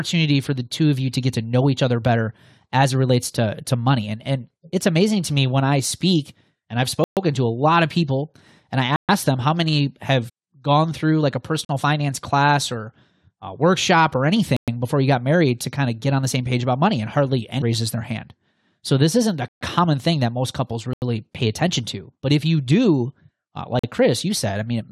opportunity for the two of you to get to know each other better as it relates to to money. And and it's amazing to me when I speak, and I've spoken to a lot of people, and I ask them how many have gone through like a personal finance class or uh, workshop or anything before you got married to kind of get on the same page about money, and hardly anybody raises their hand. So this isn't a common thing that most couples really pay attention to. But if you do, uh, like Chris, you said, I mean, it